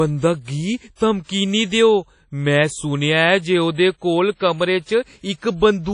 प्रबंधक गी धमकी नेईं देओ। में सुनेआ ऐ जे ओह्दे कोल कमरे च इक बंदूक